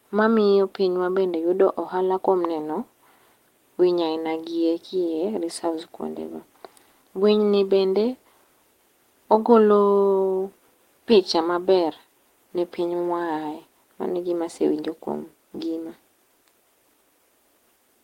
mamiyo pinywa bende yudo ohala kuom neno winy aina gieki e e reserve kuondego. Winy ni bende ogolo picha maber ne piny ma waaye. Mano egima asewinjo kuom gino